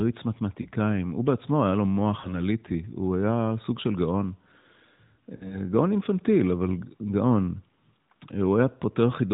העריץ מתמטיקאים, הוא בעצמו היה לו מוח אנליטי, הוא היה סוג של גאון. אה, גאון אינפנטיל, אבל גאון. אה, הוא היה פותר חידות